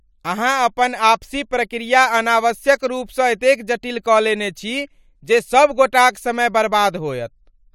अहाँ अपन आपसी प्रक्रिया अनावश्यक रूपसँ एतेक जटिल कऽ लेने छी जे सभगोटाक समय बरबाद होयत।